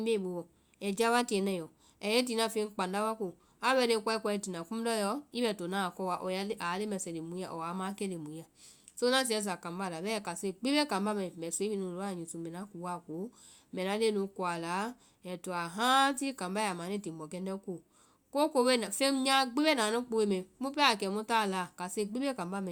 bee i boo, ai já wa tíe i yɔ, a ye i tina feŋ kpánda wa ko, a ready koe koa i tina kimu lɔɔ yɔ i bɛ tona a kɔ wa ɔɔ aa leŋmɛsɛ leŋ mu i la ɔɔ aa maãkɛ leŋ mu i ye. So ŋna sɛɛ sa kambá bɛɛ kase gbi bee kambá mai, mbɛ soei mɛnu lɔɔ wa usu mbɛ ŋna koa koombɛ ŋna leŋɛ nu ko a la, ai toa hãati kambá ya a ma anuĩ ti mɔkɛndɛ́ ko. kooko bee na, feŋ nyama bee na anu kpoe mai, kumu pɛɛ a kɛ mu táa laa, kase gbi bee kambá